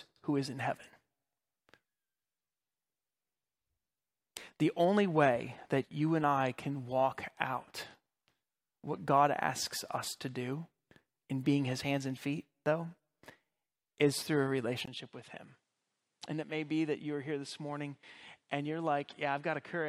who is in heaven. The only way that you and I can walk out what God asks us to do in being his hands and feet, though, is through a relationship with Him. And it may be that you're here this morning and you're like, yeah, I've got a kurios